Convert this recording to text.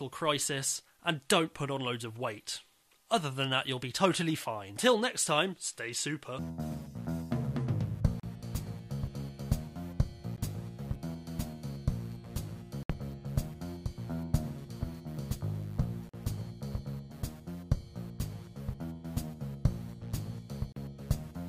crisis, and don't put on loads of weight. Other than that, you'll be totally fine. Till next time, stay super.